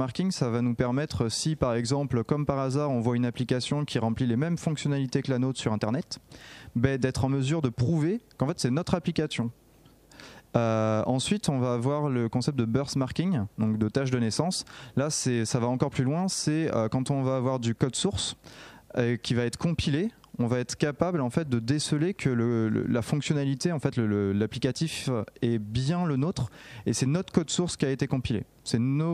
ça va nous permettre, si par exemple, comme par hasard, on voit une application qui remplit les mêmes fonctionnalités que la nôtre sur Internet, ben, d'être en mesure de prouver qu'en fait c'est notre application. ensuite, on va avoir le concept de birth marking, donc de tâche de naissance. Là, ça va encore plus loin, c'est quand on va avoir du code source qui va être compilé on va être capable en fait de déceler que la fonctionnalité, en fait, l'applicatif est bien le nôtre et c'est notre code source qui a été compilé. C'est nos